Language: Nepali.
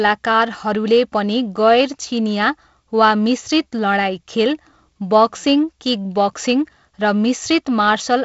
कलाकारहरूले पनि गैर चिनियाँ वा मिश्रित लडाइँ खेल, बक्सिङ, किकबक्सिङ र मिश्रित मार्सल